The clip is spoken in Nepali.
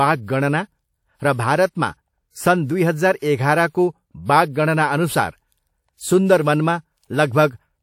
बाघ गणना र भारतमा सन् दुई हजार एघारको बाघ गणनाअनुसार सुन्दरवनमा लगभग